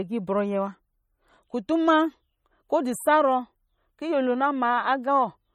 aqa ibrɔ ayɛ wa kutuma kɔ di sarɔ kɔ yɛlo ana ma agaa wɔ